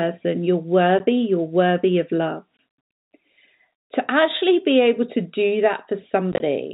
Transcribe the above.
person you're worthy you're worthy of love to actually be able to do that for somebody